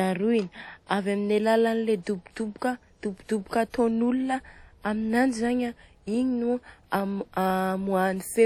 darohina. Avy amin'ny alalan'ny dobodoboka dobodoboka atôn'olona aminanjy zany an igny no amoahany feo.